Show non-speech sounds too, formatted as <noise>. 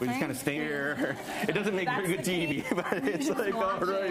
We just kind of stand here. <laughs> It doesn't make very good TV, <laughs> but it's like, all right,